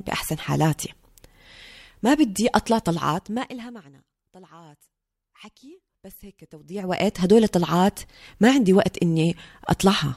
باحسن حالاتي ما بدي اطلع طلعات ما إلها معنى طلعات حكي بس هيك توضيع وقت هدول طلعات ما عندي وقت اني اطلعها